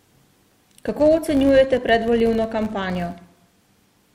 Kako ocenjujete predvolilno kampanjo?